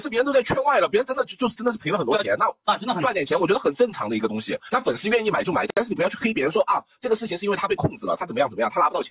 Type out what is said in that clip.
是别人都在圈外了，别人真的就就是真的是赔了很多钱，那啊真的很赚点钱，我觉得很正常的一个东西。那粉丝愿意买就买，但是你不要去黑别人说啊，这个事情是因为他被控制了，他怎么样怎么样，他拿不到钱